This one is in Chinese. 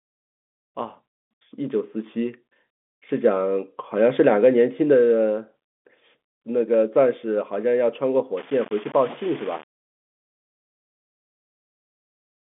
啊，一九四七是讲好像是两个年轻的那个战士，好像要穿过火线回去报信是吧？